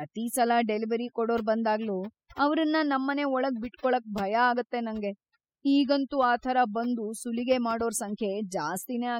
ಪ್ರತೀ ಸಲ ಡೆಲಿವರಿ ಕೊಡೋರ್ ಬಂದಾಗ್ಲೂ ಅವ್ರನ್ನ ನಮ್ಮನೆ ಒಳಗ್ ಬಿಟ್ಕೊಳಕ್ಕೆ ಭಯ ಆಗತ್ತ್ ನಂಗೆ, ಈಗಂತೂ ಆ ಥರ ಬಂದು ಸುಲಿಗೆ ಮಾಡೋರ್‌ ಸಂಖ್ಯೆ ಜಾಸ್ತಿನೇ